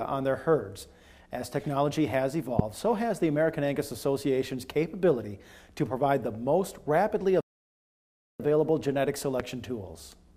on their herds. As technology has evolved, so has the American Angus Association's capability to provide the most rapidly available genetic selection tools.